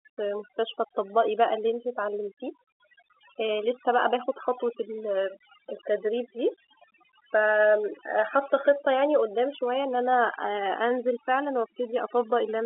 في مستشفى تطبقي بقى اللي انتي اتعلمتيه آه لسه بقى باخد خطوة ال- التدريب دي فحط خطة يعني قدام شوية ان انا آه انزل فعلا وابتدي اطبق اللي انا